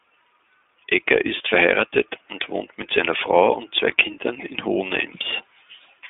Egger ist verheiratet und wohnt mit seiner Frau und zwei Kindern in Hohenems.